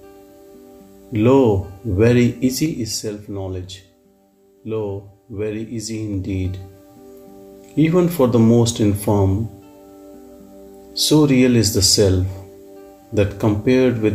Lo, very easy is self knowledge Lo, very easy indeed, even for the most infirm. So real is the self that compared with